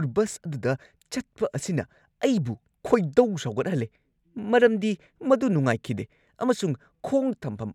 bus ꯑꯗꯨꯗ ꯆꯠꯄ ꯑꯁꯤꯅ ꯑꯩꯕꯨ ꯈꯣꯏꯗꯧ ꯁꯥꯎꯒꯠꯍꯜꯂꯦ ꯃꯔꯝꯗꯤ ꯃꯗꯨ ꯅꯨꯡꯉꯥꯏꯈꯤꯗꯦ ꯑꯃꯁꯨꯡ ꯈꯣꯡ ꯊꯝꯐꯝ